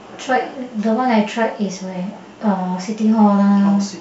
tried the one I tried is my uh City-Hall lah